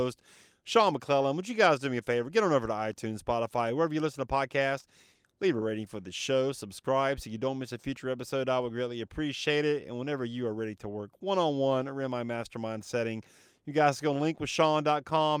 host, Sean McClellan. Would you guys do me a favor? Get on over to iTunes, Spotify, wherever you listen to podcasts. Leave a rating for the show. Subscribe so you don't miss a future episode. I would greatly appreciate it. And whenever you are ready to work one on one or in my mastermind setting, you guys go linkwithsean.com.